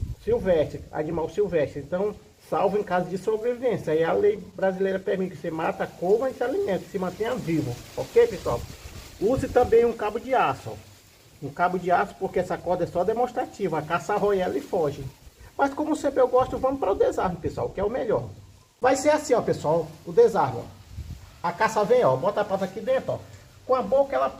silvestre, animal silvestre. Então, salvo em caso de sobrevivência. E a lei brasileira permite que você mata, cova e se alimente, se mantenha vivo. Ok, pessoal? Use também um cabo de aço. Um cabo de aço, porque essa corda é só demonstrativa. A caça roia e foge. Mas como sempre eu gosto, vamos para o desarme, pessoal, que é o melhor. Vai ser assim, ó, pessoal, o desarme, ó. A caça vem, ó, bota a pata aqui dentro, ó. Com a boca ela